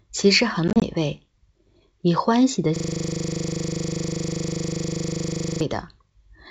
其实很美味。以欢喜的贵的，